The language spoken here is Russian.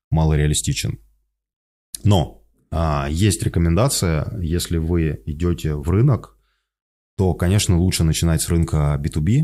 мало реалистичен. Но а, есть рекомендация, если вы идете в рынок, то, конечно, лучше начинать с рынка B2B.